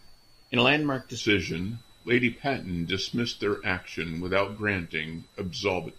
In a landmark decision, Lady Paton dismissed their action without granting "absolvitor".